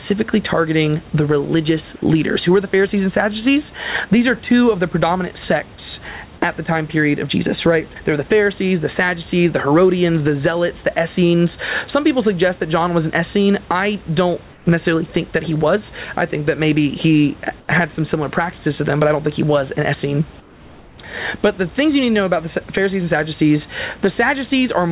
specifically targeting the religious leaders. Who are the Pharisees and Sadducees? These are two of the predominant sects at the time period of Jesus, right? There are the Pharisees, the Sadducees, the Herodians, the Zealots, the Essenes. Some people suggest that John was an Essene. I don't necessarily think that he was. I think that maybe he had some similar practices to them, but I don't think he was an Essene. But the things you need to know about the Pharisees and Sadducees the Sadducees are